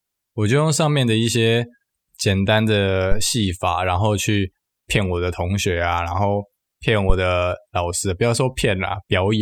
我就用上面的一些简单的戏法，然后去骗我的同学啊，然后骗我的老师。不要说骗啦，表演，